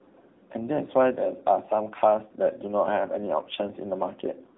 and that's why there are some cars that do not have any options in the market